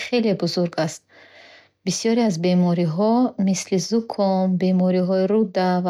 хеле бузург аст. Бисёре аз бемориҳо, мисли зуком, бемориҳои рӯда ва